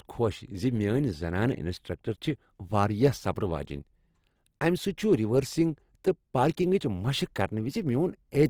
خۄش ز میٲنۍ زنانہٕ انسٹرکٹر چھےٚ واریاہ صبرٕ واجیٚنۍ۔ امہ سۭتۍ چھُ ریورسنگ تہٕ پارکنگٕچ مشق کرنہٕ وز میون